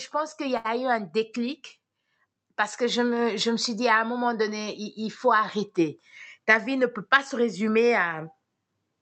je pense qu'il y a eu un déclic parce que je me, je me suis dit à un moment donné, il, faut arrêter. Ta vie ne peut pas se résumer à,